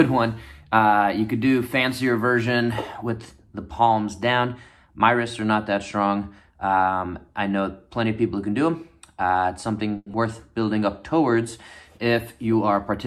good one. Uh, you could do fancier version with the palms down. My wrists are not that strong. Um, I know plenty of people who can do them. Uh, it's something worth building up towards if you are